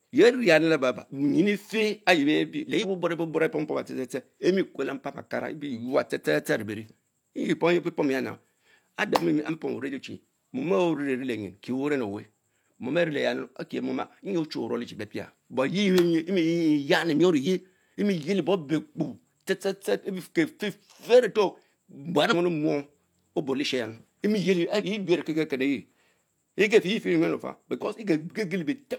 Yeh rie rieya Laba-ba-laba nyin efeh ayie bee bie yie bobova ebobora emie kuel le mpam akars wot wah the the tsel eyuo yuor arie bierien, adeh amie pom Chie weh are vierie lenyin kie wnen owen, mom eh ne leys akie mom ah emp ochhuwe orude because pepia but yeh emi yani mion eych, enieveli bom ebee behlkpo the the egefefen avetor, buan ebe echuwe omuonimoms lesheya에서 Ibie ave Kie Kekerenie, regefen yeh fer enyam lenafah egegelebitem